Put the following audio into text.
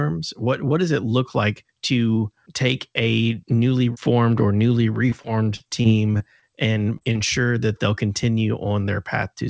norms? What what does it look like to take a newly formed or newly reformed team and ensure that they'll continue on their path to